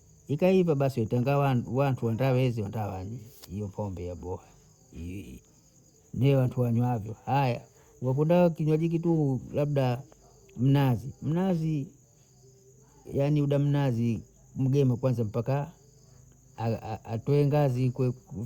ikaiva, basi weitenga wanu wantu ambao wezi wata hiyo pombe ya boha, ndio watu wanywavyo, aya wakuda kinywaji kituhu labda mnazi, mnazi yani uda mnazi mgema kwanza mpaka atoe ngazi kwe